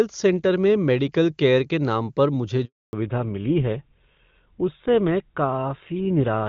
centre में medical care के नाम पर मुझे सुविधा मिली है, उससे मैं काफी निराश